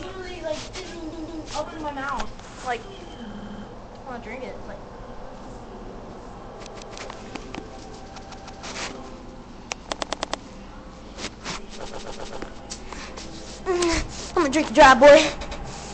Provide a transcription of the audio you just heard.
literally like sitting up in my mouth. Like, I want to drink it. like. Mm, I'm gonna drink it dry, boy.